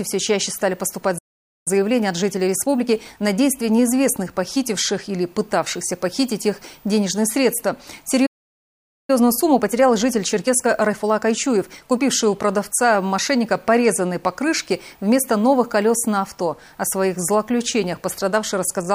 все чаще стали поступать заявления от жителей республики на действия неизвестных, похитивших или пытавшихся похитить их денежные средства. Серьезную сумму потерял житель Черкеска Райфула Кайчуев, купивший у продавца мошенника порезанные покрышки вместо новых колес на авто. О своих злоключениях пострадавший рассказал